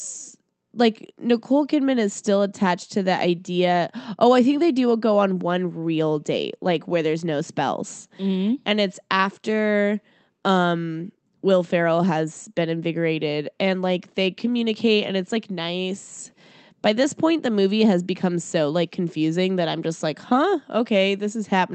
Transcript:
like Nicole Kidman is still attached to the idea. Oh, I think they do go on one real date, like where there's no spells, mm-hmm. and it's after um, Will Ferrell has been invigorated, and like they communicate, and it's like nice. By this point, the movie has become so like confusing that I'm just like, huh, okay, this is